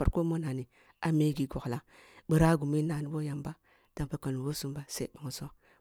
farko mun nani a migi goglam birah gumu in n ani boh yamba da gani who sum bas ai bon gsoh